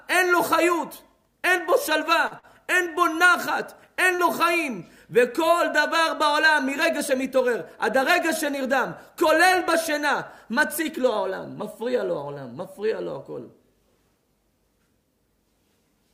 אין לו חיות, אין בו שלווה, אין בו נחת, אין לו חיים. וכל דבר בעולם, מרגע שמתעורר עד הרגע שנרדם, כולל בשינה, מציק לו העולם, מפריע לו העולם, מפריע לו הכל.